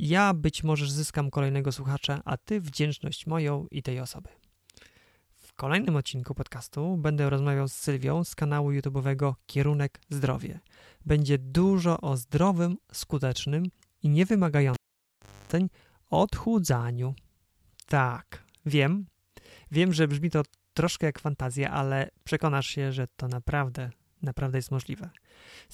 Ja być może zyskam kolejnego słuchacza, a Ty wdzięczność moją i tej osoby. W kolejnym odcinku podcastu będę rozmawiał z Sylwią z kanału YouTube'owego Kierunek Zdrowie. Będzie dużo o zdrowym, skutecznym i niewymagającym poświęceń odchudzaniu. Tak, wiem. Wiem, że brzmi to troszkę jak fantazja, ale przekonasz się, że to naprawdę, naprawdę jest możliwe.